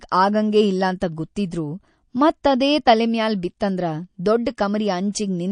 ಆಗಂಗೇ ಇಲ್ಲಂತ ಗೊತ್ತಿದ್ರೂ ಮತ್‌ ಅದೇ ತಲಿಮ್ಯಾಲ್ ಬಿತ್ತಂದ್ರ ದೊಡ್ಡ್‌ ಕಮರಿ ಅಂಚಿಗ್